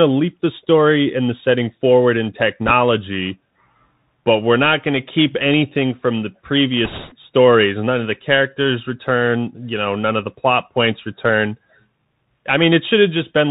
to leap the story and the setting forward in technology but we're not going to keep anything from the previous stories none of the characters return you know none of the plot points return i mean it should have just been